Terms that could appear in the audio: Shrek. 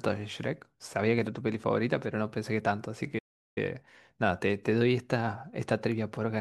de Shrek, sabía que era tu peli favorita, pero no pensé que tanto, así que nada, te, te doy esta, esta trivia por